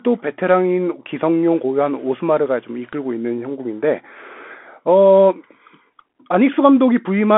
또 베테랑인 기성용 고유한 오스마르가 좀 이끌고 있는 형국인데 어 안익수 감독이 부임한